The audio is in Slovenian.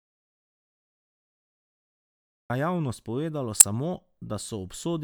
javnost povedalo samo, da so obsodili